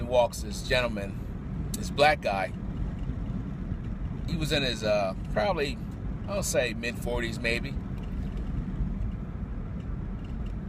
walks this gentleman, this black guy. He was in his uh, probably, I'll say mid 40s maybe.